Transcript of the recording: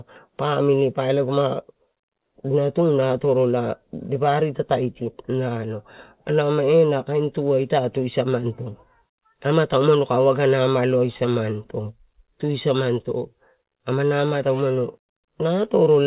pamilipae, una adinatuna atorola dipa aritataiti nalo. Ena kain tu a ita tuasamanto amata ka waga amalosa mani. Ito tusamanito amana amata umano atorola.